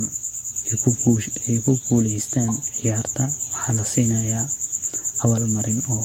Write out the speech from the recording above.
ey kuguulestan ciyarta waxa lasinayaa awaal Mariin oo